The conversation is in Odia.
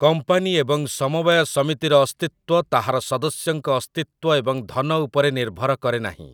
କମ୍ପାନୀ ଏବଂ ସମବାୟ ସମିତିର ଅସ୍ତିତ୍ଵ ତାହାର ସଦସ୍ୟଙ୍କ ଅସ୍ତିତ୍ୱ ଏବଂ ଧନ ଉପରେ ନିର୍ଭର କରେନାହିଁ ।